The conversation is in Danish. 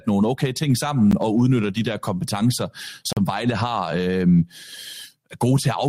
nogle okay ting sammen og udnytter de der kompetencer, som Vejle har. Øh, gode til at